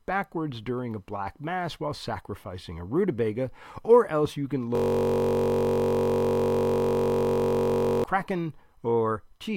backwards during a black mass while sacrificing a rutabaga, or else you can look Kraken, or